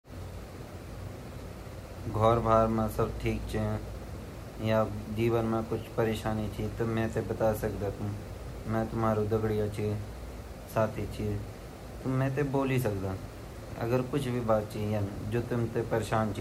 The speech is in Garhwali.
आज आप भोत परेशान लगण लगया छिन क्या बात छिन घर माँ सब ठिक ची ना माँ-बाप, भाई-बेहेन घोर वाली दोस्त-दास्त सब ठीक छिन इन बात क्या वे गाऊँ मा सब ठिक छिन देश मा सब ठिक छीन अच्छा ठीक-ठाक छिन ता बाबू